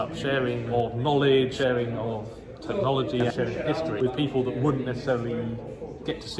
up sharing of knowledge, sharing of technology, sharing history with people that wouldn't necessarily get to